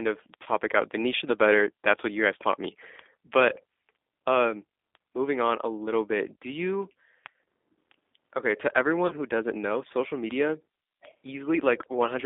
of topic out. The niche the better. That's what you guys taught me. But um moving on a little bit, do you Okay, to everyone who doesn't know, social media easily like 100%